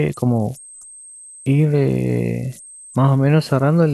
como ir eh, más o menos cerrando